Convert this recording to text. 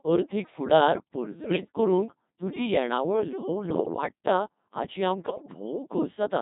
अर्थीक फुडार पर्जळीत करूंक तुजी येणावळ ल्हव ल्हव वाडटा हाची आमकां भोव खोसा जाता